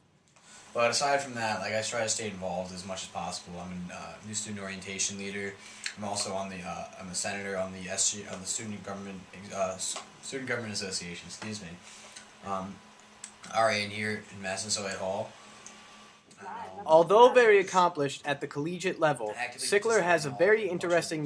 But aside from that, like I try to stay involved as much as possible. I'm a uh, new student orientation leader. I'm also on the uh, I'm a senator on the SG on the student government uh, student government association. Excuse me. Um, RA in here in Massasoit Hall. Um, Although very accomplished at the collegiate level, Sickler has a very interesting